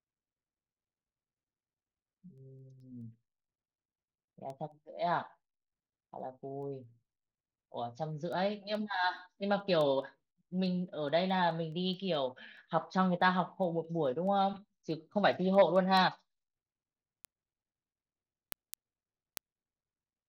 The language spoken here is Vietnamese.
Ừ. Dạ, trăm rưỡi à? Thật là vui. Ủa, trăm rưỡi. Nhưng mà, nhưng mà kiểu mình ở đây là mình đi kiểu học cho người ta học hộ một buổi đúng không? Chứ không phải thi hộ luôn ha?